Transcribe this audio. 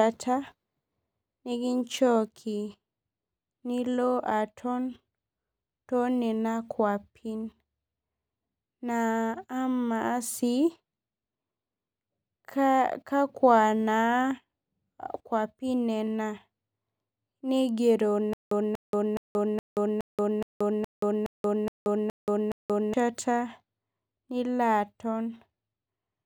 nikinchoki nilo aton too nena kuapin. Na ama sii kakwaa naa kuapi nena nigoro sii erishata nilo aton